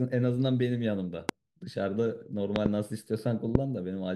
En azından benim yanımda. Dışarıda normal nasıl istiyorsan kullan da benim